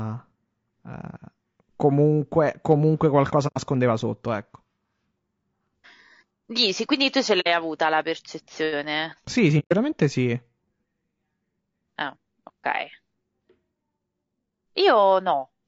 uh, comunque, comunque qualcosa nascondeva sotto, ecco. Dici, quindi tu ce l'hai avuta la percezione? Sì, sinceramente sì. Ah, ok. Io no,